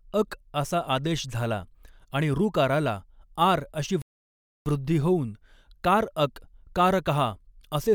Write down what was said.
अक असा आदेश झाला आणि ऋकाराला आर् अशी वृद्धि होऊन कार् अक कारकः असे